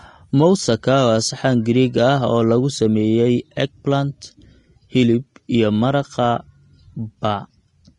Moussaka waa saxan Giriig ah oo lagu sameeyay eggplant, hilib iyo maraqa b�chamel.